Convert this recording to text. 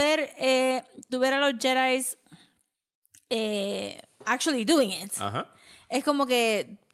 ver, eh, ver a los Jedi eh, actually doing it. Es como que